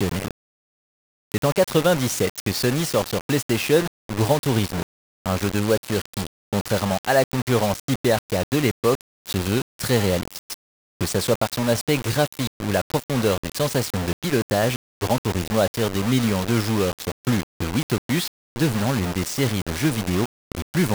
professionnel. C'est en 97 que Sony sort sur PlayStation Gran Turismo, un jeu de voiture qui, contrairement à la concurrence type de l'époque, se veut très réaliste. Que ce soit par son aspect graphique ou la profondeur des sensations de pilotage, Gran Turismo attire des millions de joueurs sur plus de 8 opus, devenant l'une des séries de jeux vidéo les plus